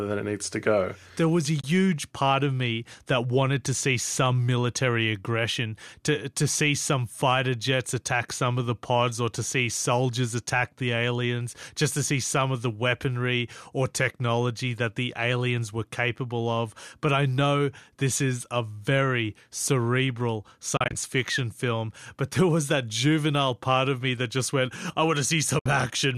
than it needs to go. There was a huge part of me that wanted to see some military aggression, to to see some fighter jets attack some of the pods, or to see soldiers attack the aliens, just to see some of the weaponry or technology that the aliens were capable of. But I know this is a very cerebral science fiction film, but there was that juvenile part of me that just went, I want to see some action,